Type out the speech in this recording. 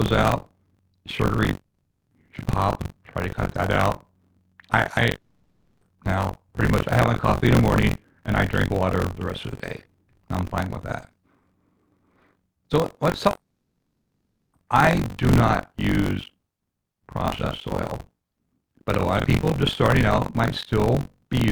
out. Sugary you pop, try to cut that out. I, I now pretty much. I have my coffee in the morning and I drink water the rest of the day. I'm fine with that. So let's talk I do not use processed oil, but a lot of people just starting out might still be